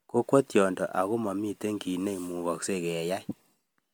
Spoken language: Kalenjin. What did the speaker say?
Kokwa Tiote ago momiten kit ne imugaksei keyai.